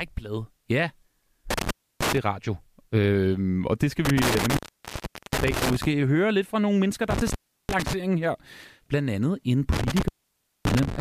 blad. Ja, er radio. Øhm, og det skal skal høre lidt fra nogle mennesker, der lancering her. Blandt andet en af